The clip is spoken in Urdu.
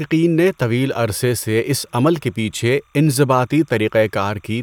محققین نے طویل عرصے سے اس عمل کے پیچھے انضباطی طریقہ کار کی